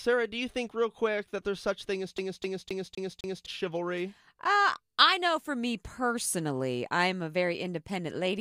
Sarah, do you think real quick that there's such thing as too chivalry? Uh, I know for me personally, I'm a very independent lady.